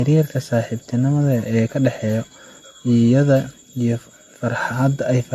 xiriirka saaxiibtinimo ee ka dhexeeya, iyo sida ay